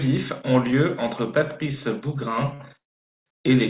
vifs ont lieu entre Patrice Bougrain et les